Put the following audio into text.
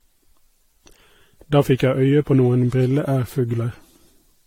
Da fikk jeg øye på noen brilleærfugler.